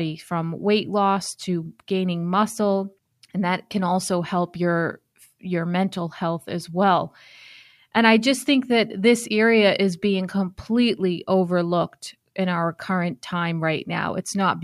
from weight loss to gaining muscle and that can also help your your mental health as well and i just think that this area is being completely overlooked in our current time right now it's not